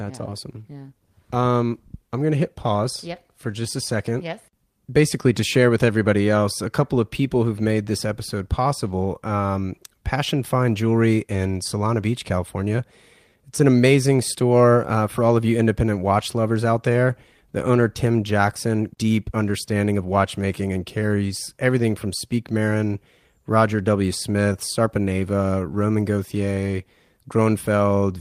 That's yeah. awesome. Yeah. Um, I'm gonna hit pause. Yep. For just a second. Yes basically to share with everybody else a couple of people who've made this episode possible um, Passion Fine Jewelry in Solana Beach, California. It's an amazing store uh, for all of you independent watch lovers out there. The owner, Tim Jackson, deep understanding of watchmaking and carries everything from Speake-Marin, Roger W. Smith, Sarpaneva, Romain Gauthier, Grönefeld,